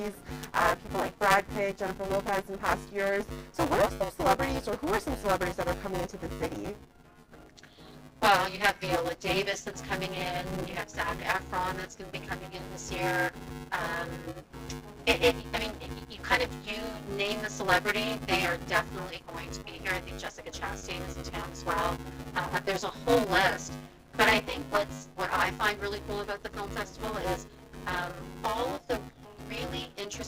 uh, people like Brad Pitt, Jennifer Lopez in past years. So, what are some celebrities or who are some celebrities that are coming into the city? well, you have Viola Davis that's coming in, mm-hmm. you have Zac Efron that's going to be coming in this year. Um, it, it, I mean, it, you kind of you name the celebrity, they are definitely going to be here. I think Jessica Chastain is in town as well. Uh, there's a whole list, but I think what's what I find really cool about the film festival is um, all of the really interesting